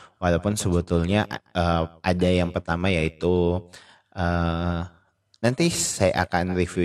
walaupun sebetulnya uh, ada yang pertama yaitu uh, nanti saya akan review